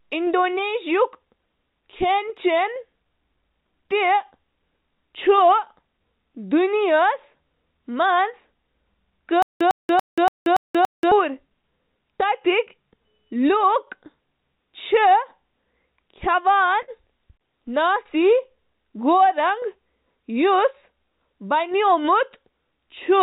Indonesian کھین چُھ اکثر پیچیدٕ ذائقہٕ ظٲہر کران، یُس کینٛہہ سۭتۍ حٲصل چُھ یوان کرنہٕ۔ انڈونیشیائی پکنن منٛز چِھ بھرپور ذائقہٕ آسان۔ زیادٕ تر چُھ اکثر مزہٕ، گرم تہٕ مسالہٕ دار تہٕ بنیٲدی ذائقہٕ یتھ کٔنۍ زَن مٔدٕر، نمکین، کھٹہٕ تہٕ تلخ تہٕ امتزاج پٲٹھۍ